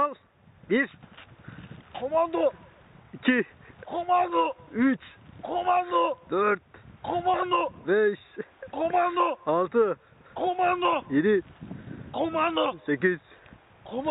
al. Bir. Komando. İki. Komando. Üç. Komando. Dört. Komando. Beş. Komando. Altı. Komando. Yedi. Komando. Sekiz.